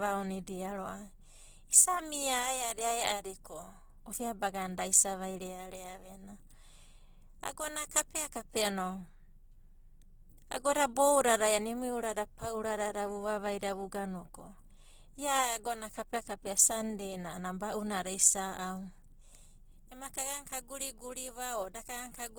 avoanodia ro'ava isa mia ae'adi ae'adi ko, ovia bagana da isa vairerea vena. Agona kapea kapea no, agoda boudadai a'ana emui urada pauradada vuvavaida ko ia agona kapea kapea sandei na a'ana ba'unada is au. Ema kagana ka guriguriva o da kagana ka